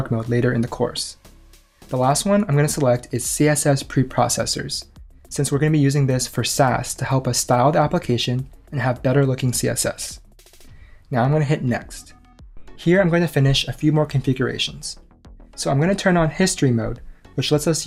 mode later in the course. The last one I'm going to select is CSS preprocessors, since we're going to be using this for SASS to help us style the application and have better looking CSS. Now I'm going to hit next. Here I'm going to finish a few more configurations. So I'm going to turn on history mode, which lets us